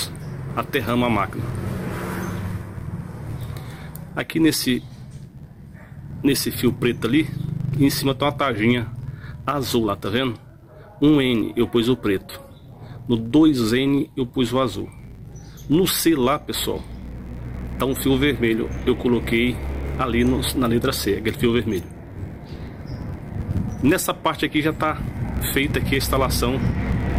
aterramos a máquina. Aqui nesse, nesse fio preto ali, em cima tem tá uma taginha azul lá, tá vendo? Um N eu pus o preto. No 2N eu pus o azul. No C lá, pessoal, tá um fio vermelho. Eu coloquei ali no, na letra C, aquele fio vermelho. Nessa parte aqui já está feita aqui a instalação